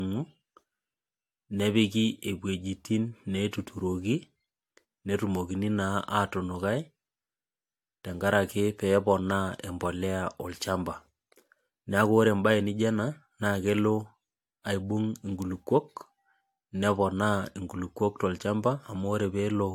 nepiki wejitin netuturoki ,netumokini naa atunguai tenkaraki pee eponu embolea olchampa. Neeku ore embae naijo ena naa kelo aibung nkulupuok, neponaa nkulupuok tolchampa amu ore pee